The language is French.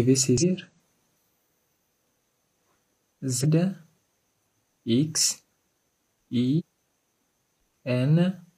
vais saisir Z, X, I, N,